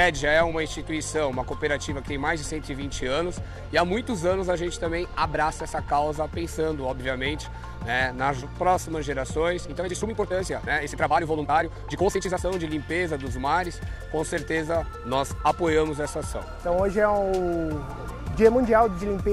já é uma instituição, uma cooperativa que tem mais de 120 anos e há muitos anos a gente também abraça essa causa pensando, obviamente, né, nas próximas gerações. Então é de suma importância né, esse trabalho voluntário de conscientização de limpeza dos mares. Com certeza nós apoiamos essa ação. Então hoje é o Dia Mundial de Limpeza,